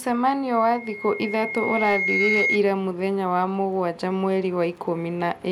Mũcemanio wa thikũ ithatũ ũrathirire ira mũthenya wa mũgwaja mweri wa ikũmi na